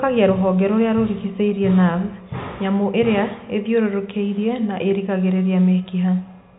Ĩthũkagia rũhonge rũrĩa rũringicĩirie navu, nyamũ ĩrĩa ĩthĩũrũrũkĩirie na ĩrigagĩrĩria mĩkiha.